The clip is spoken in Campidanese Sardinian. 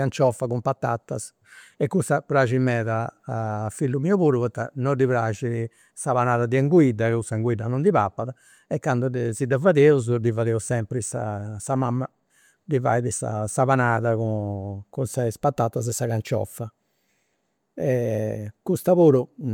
canciofa cun patatas e cussa praxit meda a fillu miu puru poita non ddi praxit sa panada de anguidda ca cussu anguidda non ndi papat e candu si dda fadeus ddi fadeus sempri sa, sa mama ddi fait sa panada cun is patatas e sa canciofa. custa puru